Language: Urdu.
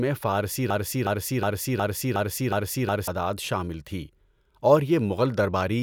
میں فارسی تعداد شامل تھی اور یہ مغل درباری